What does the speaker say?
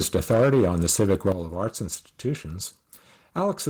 authority on the civic role of arts institutions, Alex